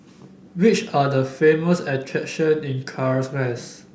which are the famous attractions in Caracas